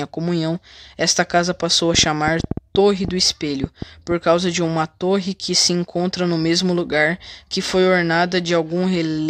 a comunhão, esta casa passou a chamar Torre do Espelho, por causa de uma torre que se encontra no mesmo lugar, que foi ornada de algum relevo